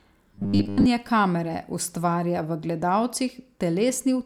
Gibanje kamere ustvarja v gledalcih telesni